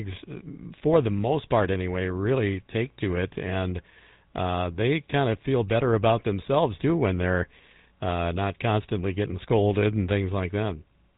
for the most part anyway, really take to it and uh, they kind of feel better about themselves too when they're not constantly getting scolded and things like that.